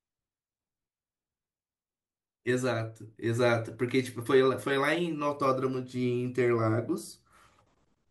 exato, exato, porque tipo, foi lá, foi lá em no Autódromo de Interlagos.